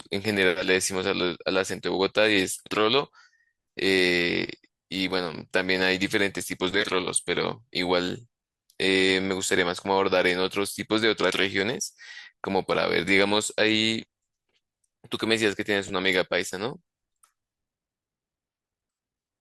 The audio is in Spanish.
en general le decimos al, al acento de Bogotá y es trolo. eh, y bueno, también hay diferentes tipos de trolos, pero igual eh, me gustaría más como abordar en otros tipos de otras regiones, como para ver, digamos, ahí, tú que me decías que tienes una amiga paisa, ¿no?